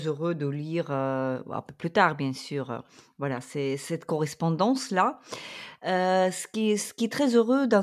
heureux de lire un peu plus tard, bien sûr. Voilà, c'est cette correspondance-là. ce, qui, ce qui est très heureux dans